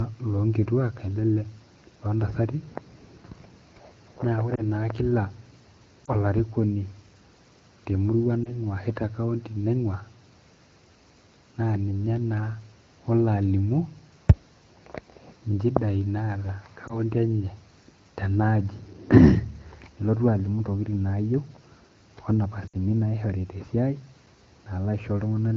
lonkituak, ele lontasati, na ore naa kila olarikoni temurua naing'ua ashu te kaunti naing'ua, na ninye naa olo alimu inchidai naata kaunti enye tenaaji. Nelotu alimu intokiting nayieu, onapasini naishori tesiai, nalo aisho iltung'anak